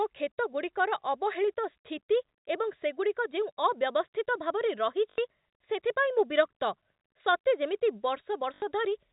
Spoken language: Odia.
କ୍ଷେତ ଗୁଡ଼ିକର ଅବହେଳିତ ସ୍ଥିତି ଏବଂ ସେଗୁଡ଼ିକ ଯେଉଁ ଅବ୍ୟବସ୍ଥିତ ଭାବରେ ରହିଛି, ସେଥିପାଇଁ ମୁଁ ବିରକ୍ତ। ସତେ ଯେମିତି ବର୍ଷ ବର୍ଷ ଧରି